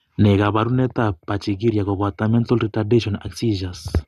Ne kaabarunetap Pachygyria koboto mental retardation ak seizures?